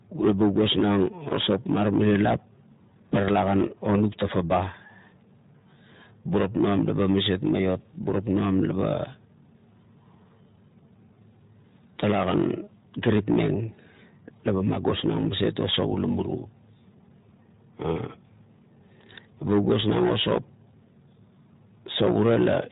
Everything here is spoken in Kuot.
eba ugosmeng o sop mirie lap talakan onup tafa ba, burap nuan la ba maset maiot, burap nuan la ba talakan giritmeng la ba magosmeng maset o sop ula muru eba ugosmeng o sop, sop urie la